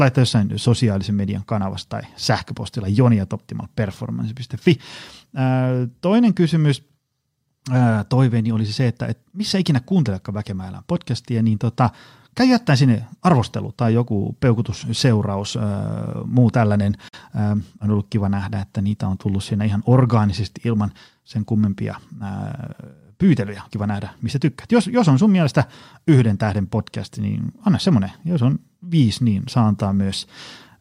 laittaa jossain sosiaalisen median kanavassa tai sähköpostilla joniatoptimalperformance.fi. Äh, toinen kysymys toiveeni olisi se, että et missä ikinä kuuntelekaan Väkemäelän podcastia, niin tota, käy jättää sinne arvostelu tai joku peukutusseuraus, ö, muu tällainen. Ö, on ollut kiva nähdä, että niitä on tullut siinä ihan orgaanisesti ilman sen kummempia ö, pyytelyjä. Kiva nähdä, mistä tykkäät. Jos, jos on sun mielestä yhden tähden podcast, niin anna semmoinen. Jos on viisi, niin saa antaa myös